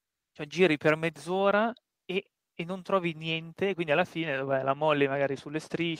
Cioè giri per mezz'ora e e non trovi niente, e quindi alla fine dov'è, la molli magari sulle strisce,